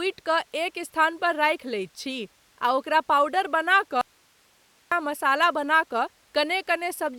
कुटि कऽ एक स्थान पर राखि लैत छी आ ओकरा पाउडर बना कऽ जकाँ मसाला बना कऽ कने कने